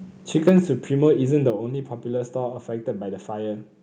Chicken Supremo isn't the only popular stall affected by the fire